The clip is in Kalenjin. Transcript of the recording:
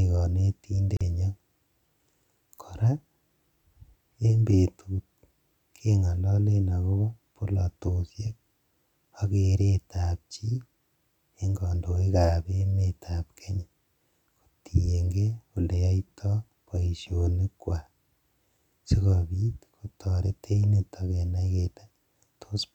konetindenyon, kora en betut keng'ololen akoboo bolotoshek akeretab chii en kondoikab emetab kenya kotieng'ee oleyoito boishonikwak sikobiit kotoretech niton kenaii kelee toos